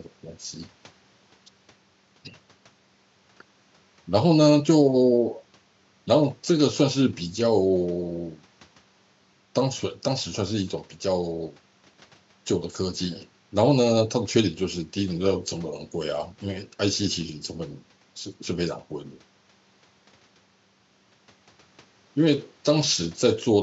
种东西。然后呢，就然后这个算是比较当时当时算是一种比较旧的科技。然后呢，它的缺点就是第一，你知道成本很贵啊，因为 IC 其实成本是是非常贵的。因为当时在做